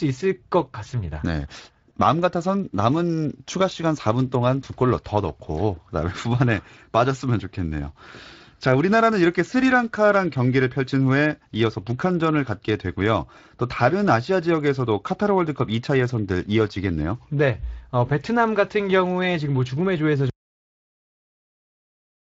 있을 것 같습니다. 네. 마음 같아선 남은 추가 시간 4분 동안 두 골로 더 넣고 그다음에 후반에 빠졌으면 좋겠네요. 자, 우리나라는 이렇게 스리랑카랑 경기를 펼친 후에 이어서 북한전을 갖게 되고요. 또 다른 아시아 지역에서도 카타르 월드컵 2차 예선들 이어지겠네요. 네. 어, 베트남 같은 경우에 지금 뭐 죽음의 조에서